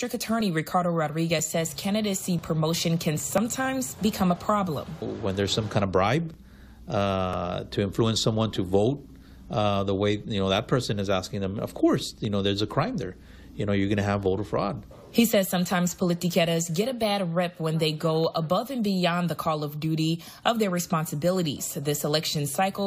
Attorney Ricardo Rodriguez says candidacy promotion can sometimes become a problem. When there's some kind of bribe uh, to influence someone to vote uh, the way you know that person is asking them, of course, you know there's a crime there. You know you're going to have voter fraud. He says sometimes politiqueras get a bad rep when they go above and beyond the call of duty of their responsibilities. This election cycle,